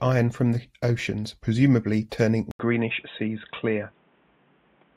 iron from the oceans, presumably turning greenish seas clear.